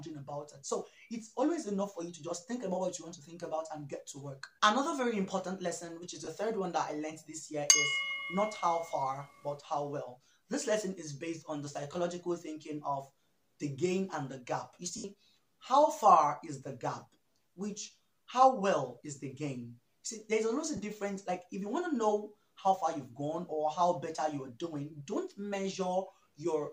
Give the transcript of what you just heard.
pondering about it. So it's always enough for you to just think about what you want to think about and get to work. Another very important lesson, which is the third one that I learned this year, is not how far, but how well. This lesson is based on the psychological thinking of the gain and the gap. You see, how far is the gap, which how well is the gain? See, there's always a difference. Like, if you want to know how far you've gone or how better you're doing don't measure your